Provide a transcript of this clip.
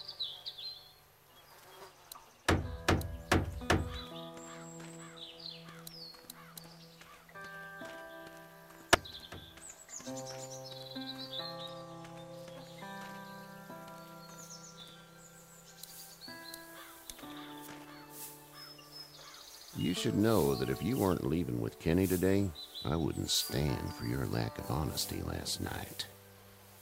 know that if you weren't leaving with Kenny today, I wouldn't stand for your lack of honesty last night.